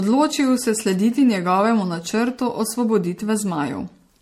Odločijo se slediti njegovemu načrtu osvoboditve zmajev.